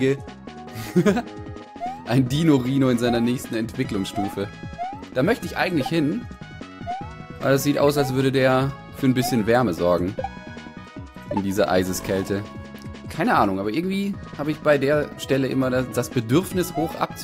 ein Dino-Rino in seiner nächsten Entwicklungsstufe. Da möchte ich eigentlich hin. Weil das sieht aus, als würde der für ein bisschen Wärme sorgen. In dieser Eiseskälte. Keine Ahnung, aber irgendwie habe ich bei der Stelle immer das Bedürfnis, hoch